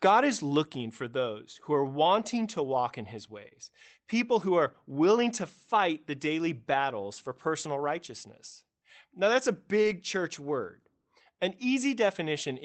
God is looking for those who are wanting to walk in His ways, people who are willing to fight the daily battles for personal righteousness. Now, that's a big church word. An easy definition